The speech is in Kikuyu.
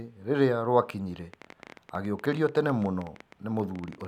rirĩa rwakinyire agĩũkĩrio tene mũno nĩ mũthuri